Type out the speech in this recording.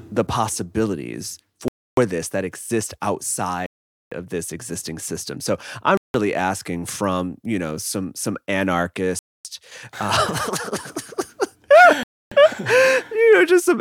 the possibilities for this that exist outside of this existing system. So I'm really asking from you know some some anarchist, uh, you know, just some